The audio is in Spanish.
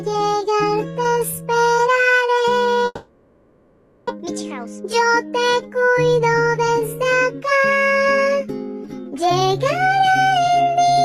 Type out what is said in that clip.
llegar, te esperaré. Michi House. Yo te cuido desde acá. Llegará el